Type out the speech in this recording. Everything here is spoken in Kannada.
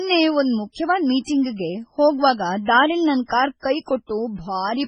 ನಿನ್ನೆ ಒಂದ್ ಮುಖ್ಯವಾದ್ ಮೀಟಿಂಗಿಗ್ ಹೋಗ್ವಾಗ ದಾರಿಲ್ ನನ್ ಕಾರ್ ಕೈಕೊಟ್ಟು ಭಾರೀ